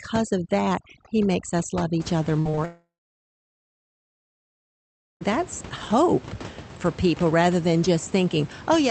because of that he makes us love each other more that's hope for people rather than just thinking, oh, yeah,